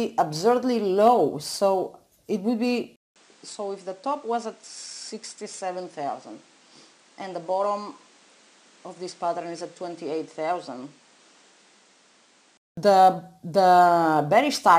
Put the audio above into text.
be absurdly low. So it would be, so if the top was at 67,000 and the bottom of this pattern is at 28,000, the, the bearish target